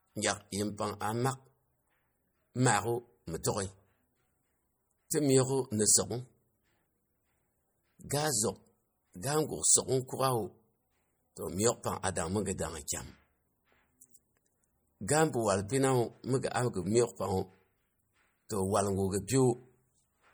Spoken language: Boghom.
gyak yim pang a mak maak'u mi tək'ai. timi kun mi sok'ung. Ga zok ga guk sok'ung kuk'awu, to ti miok pang sa dangmiga dangnga. Kyam, ga bi wal pi mawu, mi gi a gi miok pangngu, to walgu gi piwu